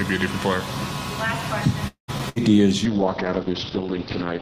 it'd be a different player. Last question. AD, as you walk out of this building tonight